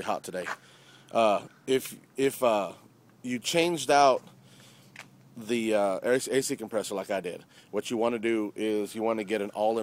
hot today. Uh, if if uh, you changed out the uh, AC compressor like I did. What you want to do is you want to get an